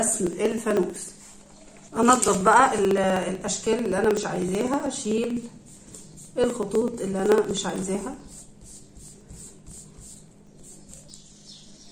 لرسم الفانوس انضف بقى الاشكال اللي انا مش عايزاها اشيل الخطوط اللي انا مش عايزاها